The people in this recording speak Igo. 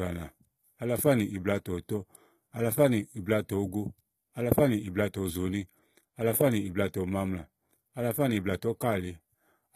alafá nì ìblatɔ̀ùtɔ, alafá nì ìblatɔ̀ùtɔ, alafá nì ìblatɔ̀ùtɔ, alafá nì ìblatɔugo, alafá nì ìblatɔ̀ ùzòòni, alafá nì ìblatɔ̀ùmaamlà, alafá nì ìblatɔ̀úkàli,